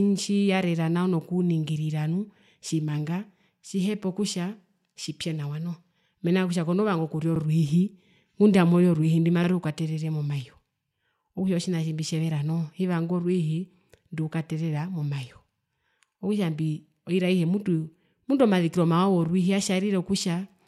otjina tjitjiyarera nokuningirira tjimanga tjihepa okupya nawa noho mena rokutja konoo vanga okurya orwiihingunda amori orwiihi marukukaterere momayo, okutja otjina tjimbitjevara noho hivanga orwiihi ndukaterera momayo okutja oiri aihe mbii mbi mutu omazikiro mawa worwiihi atjaerira kutja